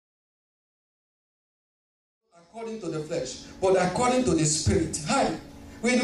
in us. Who walk not according to the flesh, but according to the Spirit. Hi. We